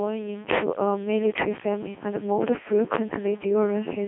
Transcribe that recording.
born into a military family and moved frequently during his